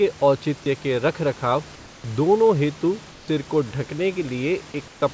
के औचित्य के रखरखाव दोनों हेतु सिर को ढँकने के लिए एक